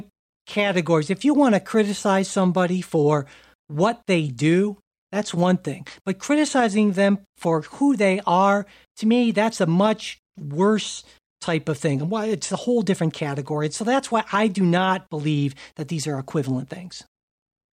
categories. If you want to criticize somebody for what they do, that's one thing. But criticizing them for who they are, to me, that's a much worse type of thing. It's a whole different category. So that's why I do not believe that these are equivalent things.